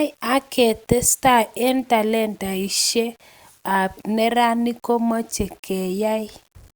ak ketestai eng talantaishe ab neranik komoche keyay.